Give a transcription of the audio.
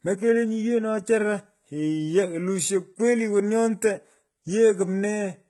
Mekelenyi yee no echara. kolusho kweli kokonyondo. yee kumnee